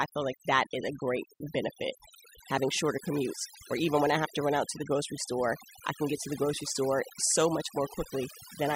I feel like that is a great benefit having shorter commutes, or even when I have to run out to the grocery store, I can get to the grocery store so much more quickly than